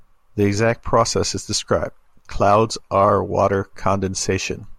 The exact process is described: Clouds are water condensation.